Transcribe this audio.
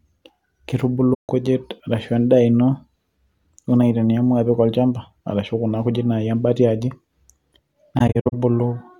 kitubulu nkujit arashu endaa ino duo naaji teniamua apik olchamba arashu kuna kujit naaji embata iaji naa kitubulu